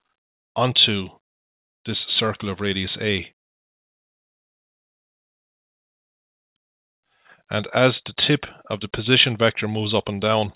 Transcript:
onto this circle of radius A. And as the tip of the position vector moves up and down,